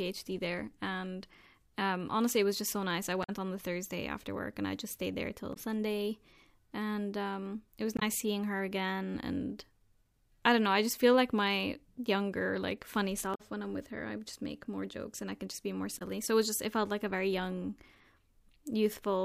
PhD there. And um, honestly, it was just so nice. I went on the Thursday after work and I just stayed there till Sunday. And um, it was nice seeing her again. And I don't know. I just feel like my younger, like funny self when I'm with her. I just make more jokes and I can just be more silly. So it was just, it felt like a very young, youthful